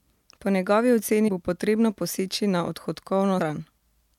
Po njegovi oceni bo potrebno poseči na odhodkovno stran.